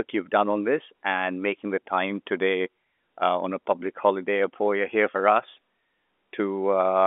you've done on this and making the time today uh, on a public holiday of Poya here for us to uh,